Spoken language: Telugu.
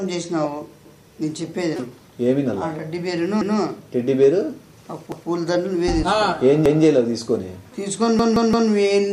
చేసినావు నేను చెప్పేది ఏమి టెడ్డి బేరును టెడ్డి బేరు ఆ పూల దండలు ఏం చేయలేవు తీసుకొని తీసుకొని